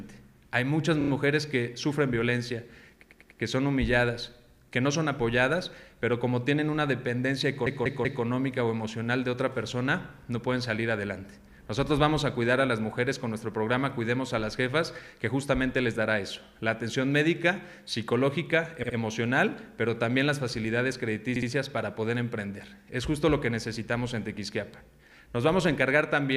Hay muchas mujeres que sufren violencia, que son humilladas, que no son apoyadas, pero como tienen una dependencia económica o emocional de otra persona, no pueden salir adelante. Nosotros vamos a cuidar a las mujeres con nuestro programa Cuidemos a las Jefas, que justamente les dará eso, la atención médica, psicológica, emocional, pero también las facilidades crediticias para poder emprender. Es justo lo que necesitamos en Tequisquiapa. Nos vamos a encargar también